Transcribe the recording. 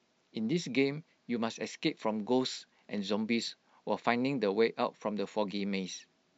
in this game you must escape from ghosts and zombies while finding the way out from the foggy maze